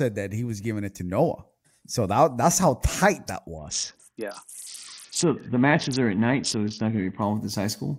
said that he was giving it to Noah. So that that's how tight that was. Yeah. So the matches are at night, so it's not going to be a problem with this high school.